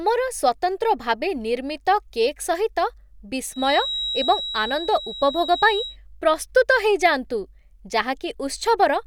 ଆମର ସ୍ଵତନ୍ତ୍ର ଭାବେ ନିର୍ମିତ କେକ୍ ସହିତ ବିସ୍ମୟ ଏବଂ ଆନନ୍ଦ ଉପଭୋଗ ପାଇଁ ପ୍ରସ୍ତୁତ ହେଇଯାନ୍ତୁ, ଯାହା କି ଉତ୍ସବର